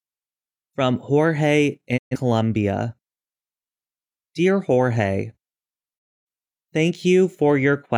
From Jorge in Colombia. Dear Jorge, thank you for your